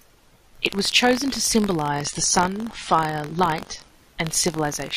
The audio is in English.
It was chosen to symbolize the sun, fire, light, and civilization.